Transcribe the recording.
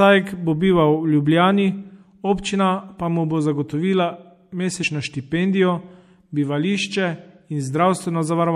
bo bival v Ljubljani, občina pa mu bo zagotovila mesečno štipendijo, bivališče in zdravstveno